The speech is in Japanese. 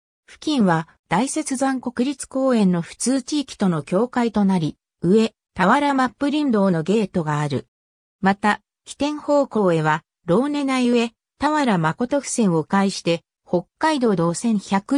付近は大雪山国立公園の普通地域との境界となり、上、田原マップ林道のゲートがある。また、起点方向へは、ローネ内上、田原誠付線を介して、北海道道線